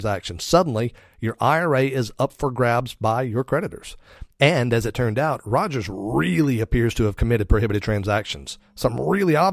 transaction. Suddenly, your IRA is up for grabs by your creditors. And as it turned out, Rogers really appears to have committed prohibited transactions. Some really